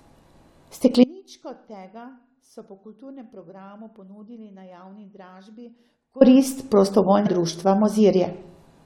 Stekleničko korist Prostovoljnega društva Mozirje.